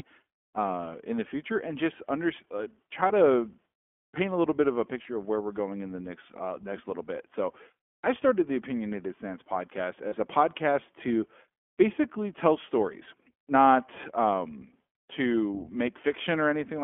uh, in the future, and just under uh, try to paint a little bit of a picture of where we're going in the next uh, next little bit. So I started the Opinionated Stance podcast as a podcast to basically tell stories, not um, to make fiction or anything